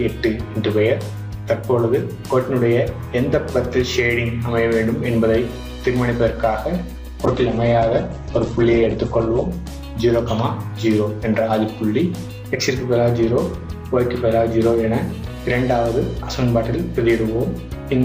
எட்டு என்று பெயர் தற்பொழுது கோட்டினுடைய எந்த புறத்தில் ஷேடிங் அமைய வேண்டும் என்பதை தீர்மானிப்பதற்காக கோட்டில் அமையாத ஒரு புள்ளியை எடுத்துக்கொள்வோம் ஜீரோ கமா ஜீரோ என்ற ஆதிப்புள்ளி எக்ஸிற்கு பதிலாக ஜீரோ ஒய்க்கு பதிலாக ஜீரோ என இரண்டாவது அசன்பாட்டில் பிரதியிடுவோம்